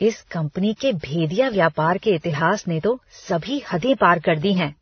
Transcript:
इस कंपनी के भेदिया व्यापार के इतिहास ने तो सभी हदें पार कर दी हैं।